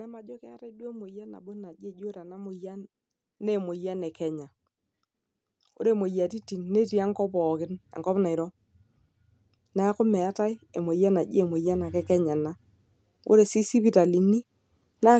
nemajo keetae duo emoyian nabo naji eji ore ena moyian eji ore ena moyian naa emoyian ekenya ore imoyiaritin netii enkop pookin enkop nairo neeku meetae emoyian naji emoyian ake ekenya ena ore sii isipitalini naa